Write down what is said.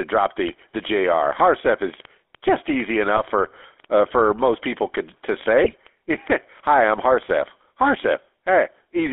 drop the the JR. Harsev is just easy enough for uh, for most people could to say. Hi, I'm Harsev. Harsev. Hey, eh, easy